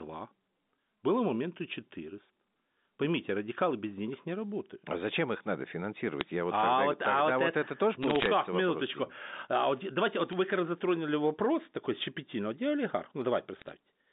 2. Было моменты 400. Поймите, радикалы без денег не работают. А зачем их надо финансировать? Я вот а тогда, вот, а тогда а вот, вот это, это тоже ну получается как, вопрос. минуточку. А вот, давайте, вот вы как раз затронули вопрос такой щепетильный. Вот я олигарх, ну давайте представьте.